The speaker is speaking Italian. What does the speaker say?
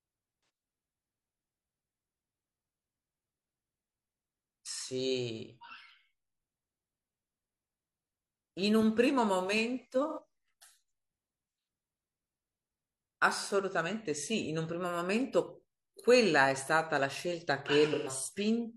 sì, in un primo momento... Assolutamente sì, in un primo momento quella è stata la scelta che lo spinto